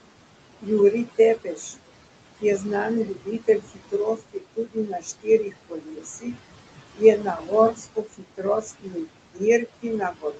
Jurij Tepeš, ki je znan ljubitelj hitrosti tudi na štirih kolesih, je na gorskohitrostni dirki na Gorjance